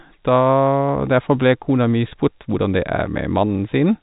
da Derfor ble kona mi spurt hvordan det er med mannen sin.